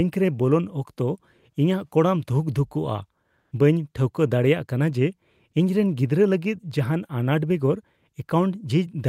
ᱵᱮᱝᱠᱨᱮ ᱵᱚᱞᱚᱱ ᱚᱠᱛᱚ, ᱤᱧᱟᱹᱜ ᱠᱚᱲᱟᱢ ᱫᱷᱩᱠᱼᱫᱷᱩᱠᱩᱜᱼᱟ, ᱵᱟᱹᱧ ᱴᱷᱟᱹᱣᱠᱟᱹ ᱫᱟᱲᱮᱭᱟᱜ ᱠᱟᱱᱟ ᱡᱮ ᱤᱧᱨᱮᱱ ᱜᱤᱫᱽᱨᱟᱹ ᱞᱟᱹᱜᱤᱫ ᱡᱟᱦᱟᱱ ᱟᱱᱟᱴ ᱵᱮᱜᱚᱨ ᱮᱠᱟᱣᱩᱱᱴ ᱡᱷᱤᱡ